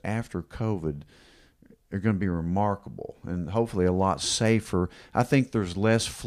after COVID are going to be remarkable and hopefully a lot safer. I think there's less